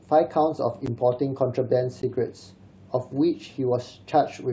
five counts of importing contraband cigarettes of which he was charged